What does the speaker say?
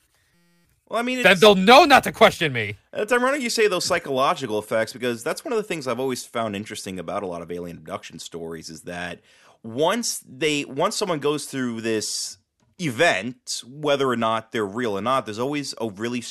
I mean, then they'll know not to question me. It's ironic you say those psychological effects because that's one of the things I've always found interesting about a lot of alien abduction stories is that once they once someone goes through this event, whether or not they're real or not, there's always a really